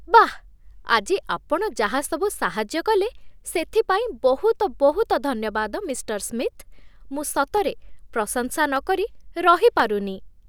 ବାଃ, ଆଜି ଆପଣ ଯାହା ସବୁ ସାହାଯ୍ୟ କଲେ, ସେଥିପାଇଁ ବହୁତ ବହୁତ ଧନ୍ୟବାଦ, ମିଷ୍ଟର ସ୍ମିଥ୍ । ମୁଁ ସତରେ ପ୍ରଶଂସା ନକରି ରହିପାରୁନି!